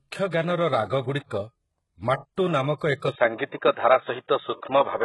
ଯକ୍ଷଗାନର ରାଗଗୁଡ଼ିକ ମାଟ୍ଟୁ ନାମକ ଏକ ସାଙ୍ଗୀତିକ ଧାରା ସହିତ ସୂକ୍ଷ୍ମ ଭାବେ